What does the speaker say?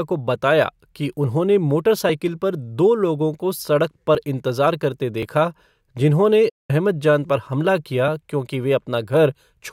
को बताया कि उन्होंने मोटरसाइकिल पर दो लोगों को सड़क पर इंतजार करते देखा, जिन्होंने अहमद जान पर हमला किया क्योंकि वे अपना घर